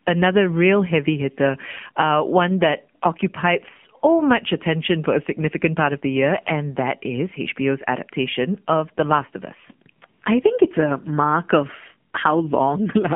another real heavy hitter, uh, one that occupied so much attention for a significant part of the year, and that is HBO's adaptation of The Last of Us. I think it's a mark of how long the